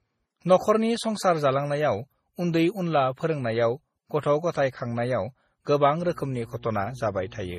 नखरनि संसार जालांनायाव उन्दै-उनला फोरोंनायाव गथ'-गथाय खांनायाव गोबां रोखोमनि घटना जाबाय थायो।